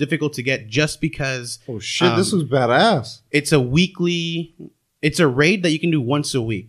difficult to get just because. Oh shit! Um, this was badass. It's a weekly. It's a raid that you can do once a week.